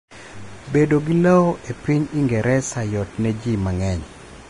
Bedo gi lowo epiny Ingereza yot ne ji mang'eny.